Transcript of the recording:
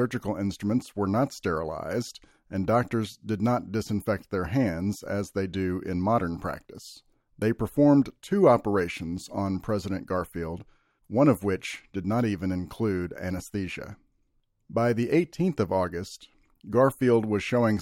surgical instruments were not sterilized, and doctors did not disinfect their hands as they do in modern practice. They performed two operations on President Garfield, one of which did not even include anesthesia. By the 18th of August, Garfield was showing